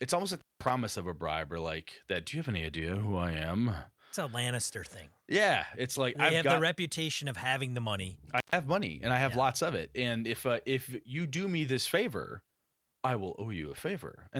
it's almost promise of a bribe or like that. Do you have any idea who I am? It's a Lannister thing. Yeah, it's like I have got, the reputation of having the money. I have money, and I have yeah. lots of it. And if uh, if you do me this favor, I will owe you a favor. And